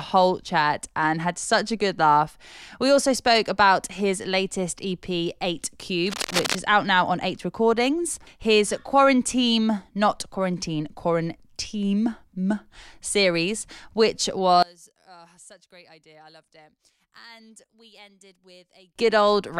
whole chat and had such a good laugh. We also spoke about his latest EP, 8 Cubed, which is out now on 8 Recordings, his quarantine, not quarantine, quarantine Team series, which was uh, such a great idea. I loved it. And we ended with a good old